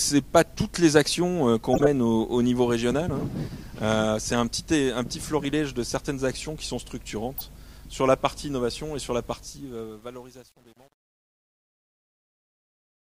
n'est pas toutes les actions qu'on mène au, niveau régional. Hein. Euh, c'est un petit, florilège de certaines actions qui sont structurantes sur la partie innovation et sur la partie euh, valorisation des membres et,